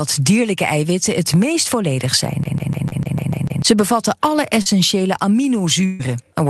dat dierlijke eiwitten het meest volledig zijn. Ze bevatten alle essentiële aminozuren en